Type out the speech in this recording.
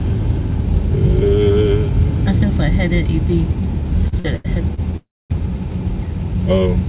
Uh, that's just like headed ED instead of head. Oh.